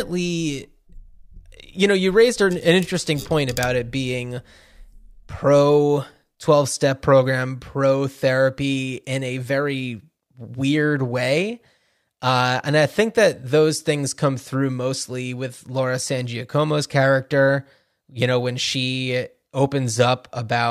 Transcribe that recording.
definitely, you know, you raised an, interesting point about it being pro 12 step program, pro therapy in a very weird way. Uh, and I think that those things come through mostly with Laura San Giacomo's character, you know, when she opens up about